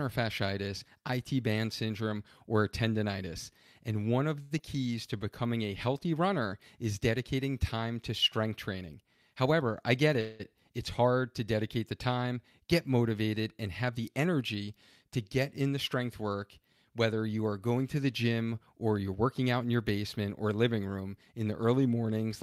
fasciitis, IT band syndrome, or tendonitis. And one of the keys to becoming a healthy runner is dedicating time to strength training. However, I get it. It's hard to dedicate the time, get motivated, and have the energy to get in the strength work whether you are going to the gym or you're working out in your basement or living room in the early mornings,